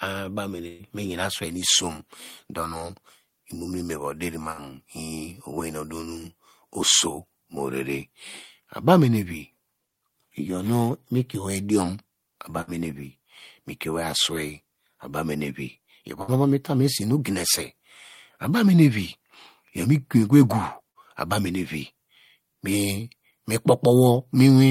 nu isom donu imomine wei meva derima mu owei na odunu oso mo rere aba mine vi iyonu mi idiom mikie owei aswei abamenevi ivonu wo va mitamu esinu ogenese abumenevi mi koye koyo egu abamenevi mikpoko